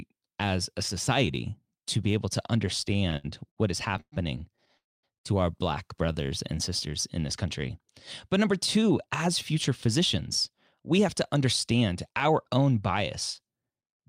as a society to be able to understand what is happening to our Black brothers and sisters in this country. But number two, as future physicians, we have to understand our own bias